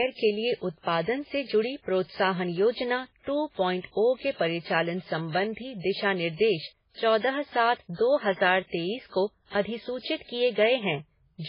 के लिए उत्पादन से जुड़ी प्रोत्साहन योजना टू पॉइंट ओ के परिचालन संबंधी दिशानिर्देश चौदह सात दो हज़ार तेइस को अधिसूचित किए गए हैं,